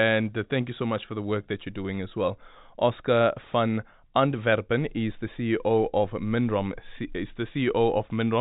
and thank you so much for the work that you're doing as well. Oscar van Antwerpen is the CEO of Minrom. Is the CEO of Minrom